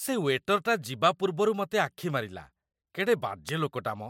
ସେ ୱେଟରଟା ଯିବା ପୂର୍ବରୁ ମତେ ଆଖିମାରିଲା । କେଡ଼େ ବାଜେ ଲୋକଟା ମ!